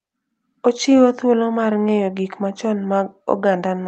Ochiwo thuolo mar ng'eyo gik machon mag ogandano.